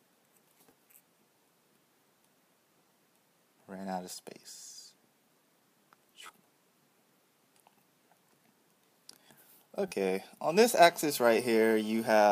space. Okay, on this axis right here, you have